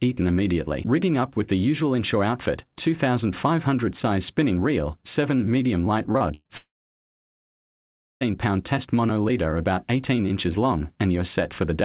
eaten immediately keeping up with the usual inshore outfit, 2,500 size spinning reel, 7 medium light rod, 15 pound test mono leader about 18 inches long, and you're set for the